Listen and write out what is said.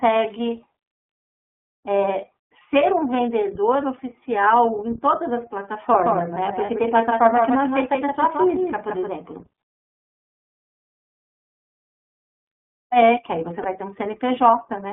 consegue ser um vendedor oficial em todas as plataformas, né? Porque tem plataforma que não aceita pessoa física, por exemplo. É, que aí você vai ter um CNPJ, né?